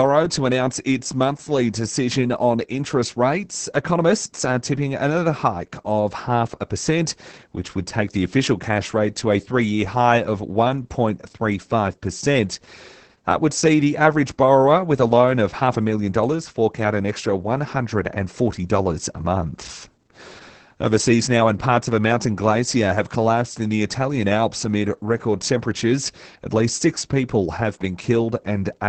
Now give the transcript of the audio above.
tomorrow to announce its monthly decision on interest rates. Economists are tipping another hike of half a percent, which would take the official cash rate to a three year high of 1.35%. That would see the average borrower with a loan of half a million dollars fork out an extra $140 a month. Overseas now, and parts of a mountain glacier have collapsed in the Italian Alps amid record temperatures. At least six people have been killed and